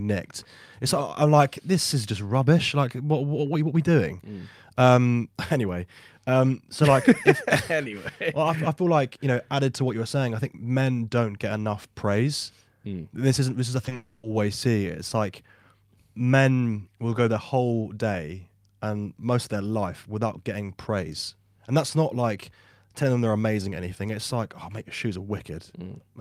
nicked. It's I'm like this is just rubbish. Like what what, what, are we doing? Mm. Um, anyway, um, so like, if, anyway, well, I, I, feel like you know, added to what you were saying, I think men don't get enough praise. Mm. This isn't this is a thing always see. It's like men will go the whole day and most of their life without getting praise, and that's not like telling them they're amazing at anything. It's like, oh mate, your shoes are wicked. Mm.